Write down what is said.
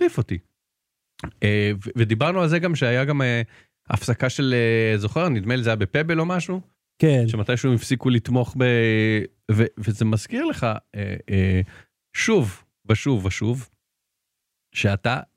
אותי. אה, ודיברנו על זה גם שהיה גם אה, הפסקה של, אה, זוכר, נדמה לי זה היה בפבל או משהו? כן. שמתישהו הם הפסיקו לתמוך ב... ו, וזה מזכיר לך שוב ושוב ושוב, שאתה